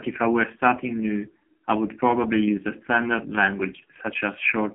if I were starting new I would probably use a standard language such as Short